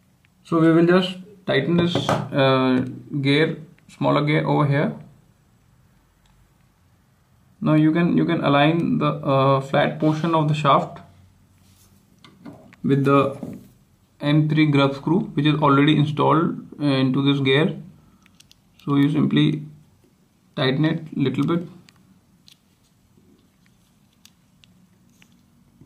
so we will just tighten this uh, gear smaller gear over here now you can you can align the uh, flat portion of the shaft with the M3 grub screw which is already installed uh, into this gear so you simply tighten it little bit